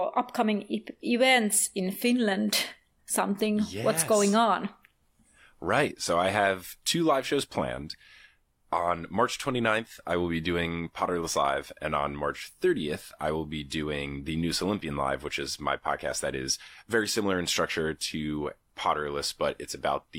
upcoming e- events in Finland. Something, yes. what's going on? Right. So I have two live shows planned. On March 29th, I will be doing Potterless Live, and on March 30th, I will be doing the News Olympian Live, which is my podcast that is very similar in structure to Potterless, but it's about